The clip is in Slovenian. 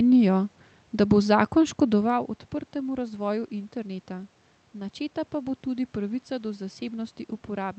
menijo, da bo zakon škodoval odprtemu razvoju interneta, načeta pa bo tudi pravica do zasebnosti uporabnikov.